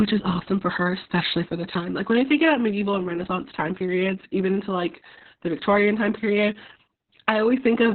which is awesome for her, especially for the time. Like when I think about medieval and Renaissance time periods, even into like the Victorian time period, I always think of